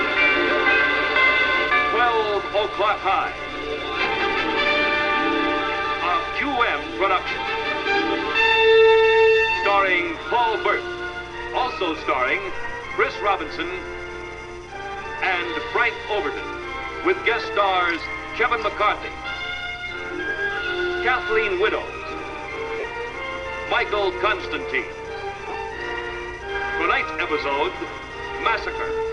block high a QM production, Starring Paul Burke, also starring Chris Robinson and Frank Overton, with guest stars Kevin McCarthy, Kathleen Widdoes, Michael Constantine. Tonight's episode, Massacre.